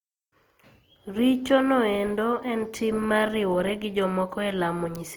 Richo noendo en tim mar riwore gi jomoko e lamo